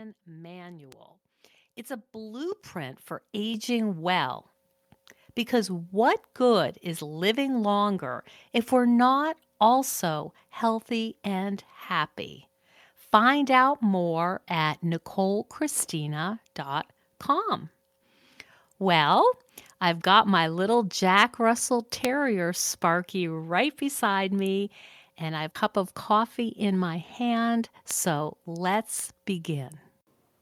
manual. It's a blueprint for aging well. Because what good is living longer if we're not also healthy and happy? Find out more at NicoleChristina.com. Well, I've got my little Jack Russell Terrier Sparky right beside me, and I've a cup of coffee in my hand. So let's begin.